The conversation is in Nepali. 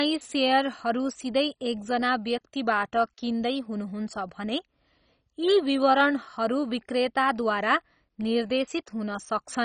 सेयरहरू सिधै एकजना व्यक्तिबाट किन्दै हुनुहुन्छ भने यी विवरणहरू विक्रेताद्वारा निर्देशित हुन सक्छन्।